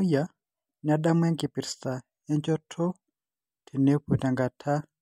nedamu enkipirta enchoto tenepuo tenkata